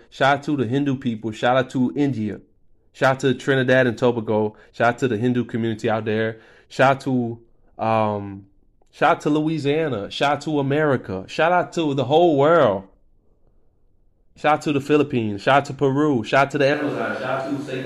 Shout out to the Hindu people. Shout out to India. Shout out to Trinidad and Tobago. Shout out to the Hindu community out there. Shout out to um, shout out to Louisiana. Shout out to America. Shout out to the whole world. Shout out to the Philippines. Shout out to Peru. Shout out to the Amazon. Shout out to Sacred